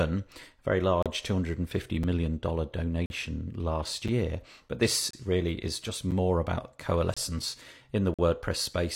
a very large $250 million donation last year, but this really is just more about coalescence in the WordPress space,